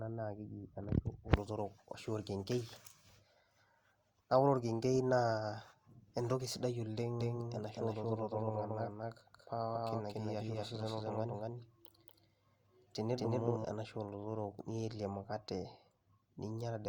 naake eji enaisho oo lotorok ashuu orkeng'ei, kake ore orkeng'ei naa entoki sidai oleng' enaisho oo lotorok tooltung'anak pookin akeyie ashu to sesen loltung'ani. Tenidumu eniasho oo lotorok nielie emukate ninya